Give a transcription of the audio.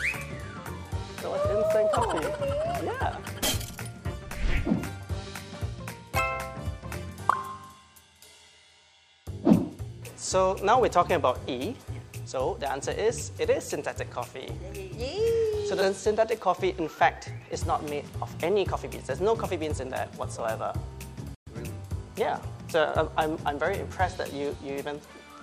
So what's instant coffee? Oh, yeah. So now we're talking about E. So the answer is, it is synthetic coffee. Yay. So the synthetic coffee, in fact, is not made of any coffee beans. There's no coffee beans in that whatsoever. Really? Yeah. So um, I'm, I'm very impressed that you, you even